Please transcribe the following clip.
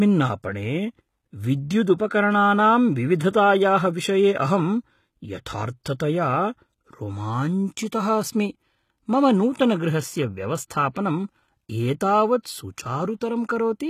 आपणे विद्युदुपकरणानाम् विविधतायाः विषये अहं यथार्थतया रोमाञ्चितः अस्मि, मम नूतनगृहस्य व्यवस्थापनम् एतावत् सुचारुतरं करोति।